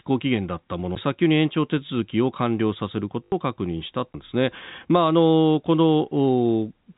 行期限だったもの早急に延長手続きを完了させることを確認したとんですね。まああのこの